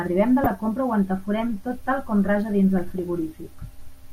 arribem de la compra ho entaforem tot tal com raja dins el frigorífic.